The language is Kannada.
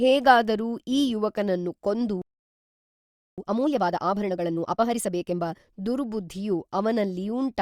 ಹೇಗಾದರೂ ಈ ಯುವಕನನ್ನು ಕೊಂದು ಅಮುಲ್ಯವಾದ ಆಭರಣಗಳನ್ನು ಅಪಹರಿಸ ಬೇಕೆಂಬ ದುರ್ಬುದ್ಧಿಯು ಅವನಲ್ಲಿ